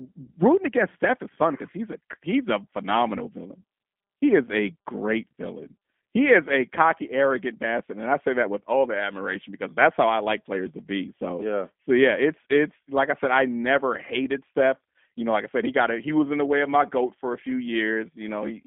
rooting against Steph is fun because he's a he's a phenomenal villain. He is a great villain. He is a cocky, arrogant bastard, and I say that with all the admiration because that's how I like players to be. So yeah, so yeah, it's it's like I said, I never hated Steph. You know, like I said, he got it. He was in the way of my goat for a few years. You know, he,